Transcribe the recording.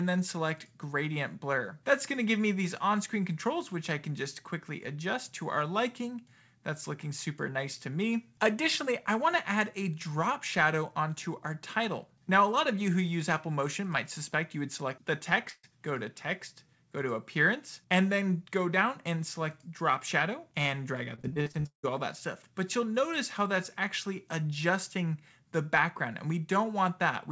then select gradient blur. That's gonna give me these on-screen controls, which I can just quickly adjust to our liking. That's looking super nice to me. Additionally, I wanna add a drop shadow onto our title. Now, a lot of you who use Apple Motion might suspect you would select the text, go to text, go to appearance and then go down and select drop shadow and drag out the distance and do all that stuff. But you'll notice how that's actually adjusting the background, and we don't want that.